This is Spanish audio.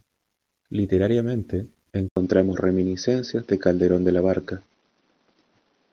Literariamente, encontramos reminiscencias de Calderón de la Barca.